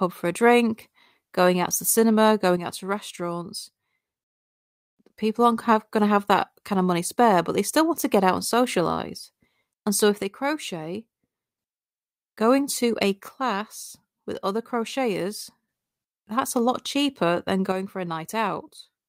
pub for a drink, going out to the cinema, going out to restaurants. People aren't going to have that kind of money spare, but they still want to get out and socialize. And so if they crochet, going to a class with other crocheters, that's a lot cheaper than going for a night out.